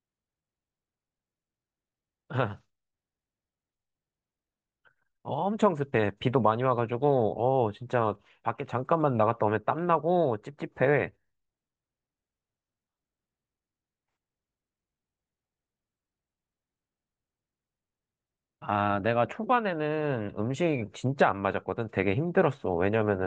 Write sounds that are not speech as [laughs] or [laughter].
[laughs] 어, 엄청 습해. 비도 많이 와가지고, 어, 진짜 밖에 잠깐만 나갔다 오면 땀나고 찝찝해. 아, 내가 초반에는 음식 진짜 안 맞았거든. 되게 힘들었어. 왜냐면은